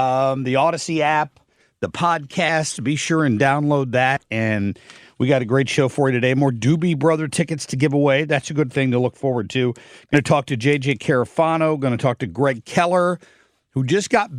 um, the Odyssey app, the podcast. Be sure and download that and we got a great show for you today. More Doobie Brother tickets to give away. That's a good thing to look forward to. Going talk to JJ Carafano, going to talk to Greg Keller, who just got